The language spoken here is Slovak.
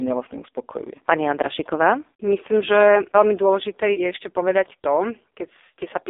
mňa vlastne uspokojuje. Pani Andrašiková? Myslím, že veľmi dôležité je ešte povedať to, keď ste sa